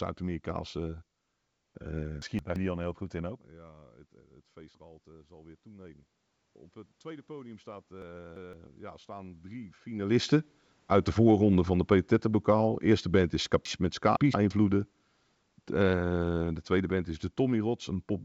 Zuid-Amerikaanse... Daar hij dan heel goed in ook. Ja, het, het zal weer toenemen. Op het tweede podium staat, ja, staan drie finalisten uit de voorronde van de Peter Bokaal. Eerste band is Capiche met ska-invloeden. Eh, de tweede band is de Tommy Rots, een